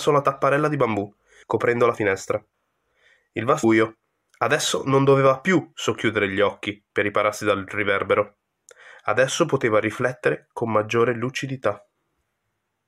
la tapparella di bambù, coprendo la finestra. Il vasto buio. Adesso non doveva più socchiudere gli occhi per ripararsi dal riverbero. Adesso poteva riflettere con maggiore lucidità.